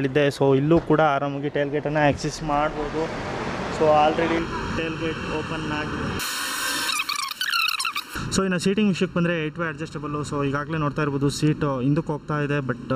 ಹೇಳಿದ್ದೆ ಸೊ ಇಲ್ಲೂ ಕೂಡ ಆರಾಮಾಗಿ ಟೈಲ್ಗೇಟನ್ನು ಆಕ್ಸಿಸ್ ಮಾಡ್ಬೋದು ಸೊ ಆಲ್ರೆಡಿ ಟೈಲ್ಗೇಟ್ ಓಪನ್ ಆಗಿದೆ ಸೊ ಇನ್ನು ಸೀಟಿಂಗ್ ವಿಷಯಕ್ಕೆ ಬಂದರೆ ಏಟ್ ವೇ ಅಡ್ಜಸ್ಟಬಲ್ಲು ಸೊ ಈಗಾಗಲೇ ನೋಡ್ತಾ ಇರ್ಬೋದು ಸೀಟು ಹಿಂದಕ್ಕೆ ಹೋಗ್ತಾ ಇದೆ ಬಟ್